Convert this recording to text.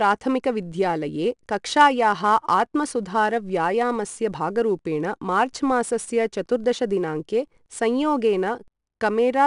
प्राथमिकविद्यालये कक्षायाः आत्मसुधारव्यायामस्य भागरूपेण मार्चमासस्य चतुर्दश दिनाङ्के संयोगेन कॅमेरा